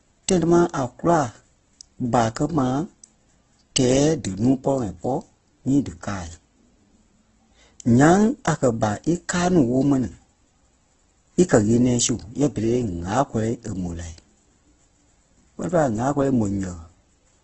Tãi tamaa a kùla ɓa kɛ́ ma tɛɛ dínuu pɔlɔ-ŋai pɔ́ nyii dí kaâi. Nýaŋ a kɛ́ ɓa íkaa nuu wóo mɛni íkɛ ɣeniɛi su yɛ̂ berei ŋ̀âla-kɔlɔi é mó la kpɛ́ni fêi la ŋâla-kɔlɔi é mó yɛ̀